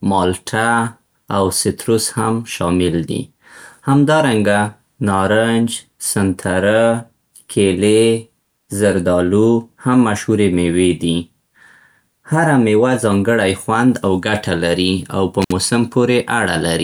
مالټه، او ستروس هم شامل دي. همدارنګه، نارنج، سنتره، کېلې، زردالو هم مشهورې مېوې دي. هره مېوه ځانګړی خوند او ګټه لري، او په موسم پورې اړه لري.